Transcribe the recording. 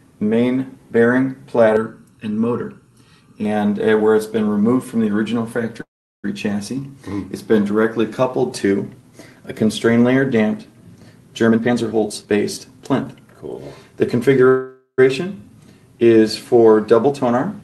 main bearing, platter, and motor. And uh, where it's been removed from the original factory chassis, mm. it's been directly coupled to a constrained layer damped German panzerholz based plinth. Cool. The configuration is for double tone arm.